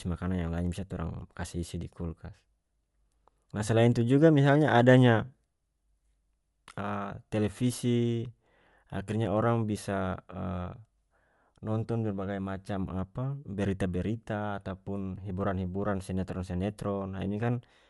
makanang yang lain bisa torang kase isi di kulkas nah selain itu juga misalnya adanya televisi akhirnya orang bisa nonton berbagai macam apa berita-berita ataupun hiburan-hiburan sinetron-sinetron ah ini kan